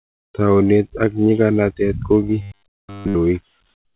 taunet ak nyikanatet ko kii kandoik